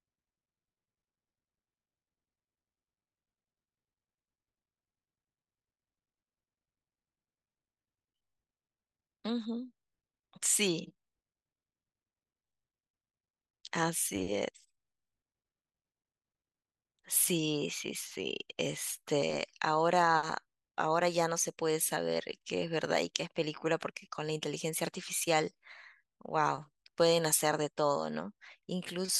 Ujú. Sí, así es. Sí, sí, sí. Este, ahora, ahora ya no se puede saber qué es verdad y qué es película, porque con la inteligencia artificial, wow, pueden hacer de todo, ¿no? Incluso